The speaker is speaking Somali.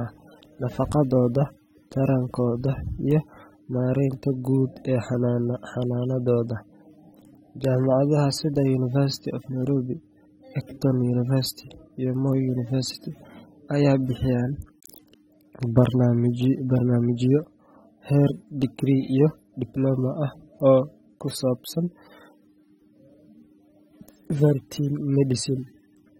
nafaqadooda, tarankooda, iyo maaraynta guud ee xanaanadooda. Jaamacadaha sida University of Nairobi, Egerton University, Moi University ayaa bixiya barnaamijyo heer degree iyo diploma ah oo ku saabsan veterinary medicine